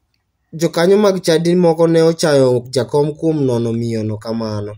Jokanyo mag chadi moko ne ochayo jakom kuom nono miyono kamano.